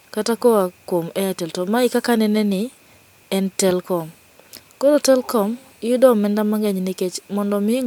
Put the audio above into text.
kata koa kuom airtel. to mae kaka anene ni en telkom. Koro telkom yudo omenda mang'eny nikech mond mi